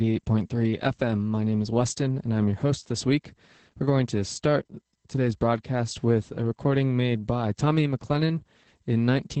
88.3 FM. My name is Weston, and I'm your host this week. We're going to start today's broadcast with a recording made by Tommy McClennan in